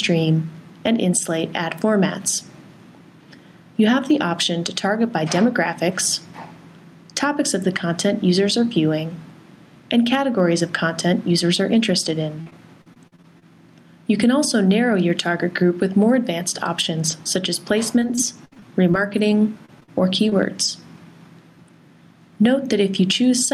stream, and in slate ad formats. You have the option to target by demographics, topics of the content users are viewing, and categories of content users are interested in. You can also narrow your target group with more advanced options such as placements, remarketing, or keywords. Note that if you choose